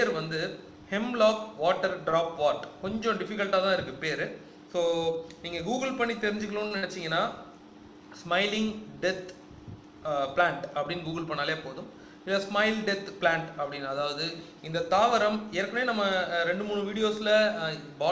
வந்து hemlock water drop what கொஞ்சம் டிஃபிகல்ட்டாக தான் இருக்குது பேர் ஸோ நீங்கள் கூகுள் பண்ணி தெரிஞ்சுக்கணும்னு நினச்சிங்கன்னா ஸ்மைலிங் டெத் பிளான்ட் அப்படின்னு கூகுள் பண்ணாலே போதும் இல்லை ஸ்மைல் டெத் பிளான்ட் அப்படின்னு அதாவது இந்த தாவரம் ஏற்கனவே நம்ம ரெண்டு மூணு வீடியோஸில்